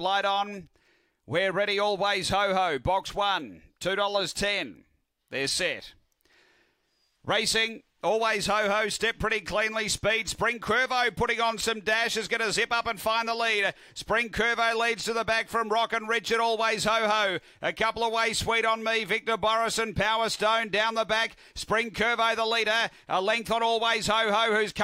Light on. We're ready always. Ho ho. Box one, $2.10. They're set. Racing. Always ho ho, step pretty cleanly. Speed Spring Curvo putting on some dash is going to zip up and find the lead. Spring Curvo leads to the back from Rock and Richard. Always ho ho. A couple of ways. sweet on me. Victor Borison, Power Stone down the back. Spring Curvo the leader. A length on Always ho ho, who's